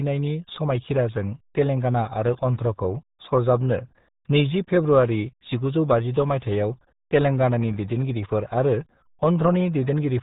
लाखिनायनि समायखिराजों तेलेंगाना आरो अन्ध्रखौ सरजाबनो 20 फेब्रुआरि 1956 मायथाइयाव तेलेंगानानि दैदेनगिरिफोर आरो आरो अन्ध्रनि दैदेनगिरिफोरनि